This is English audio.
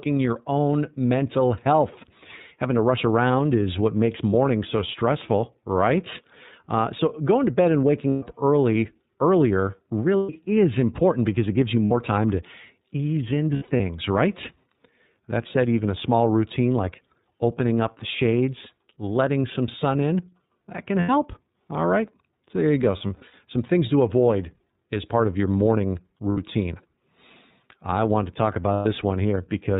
your own mental health. Having to rush around is what makes morning so stressful, right? Uh, so going to bed and waking up early earlier really is important because it gives you more time to ease into things, right? That said, even a small routine like opening up the shades, letting some sun in, that can help. All right. So there you go. Some some things to avoid as part of your morning routine. I want to talk about this one here because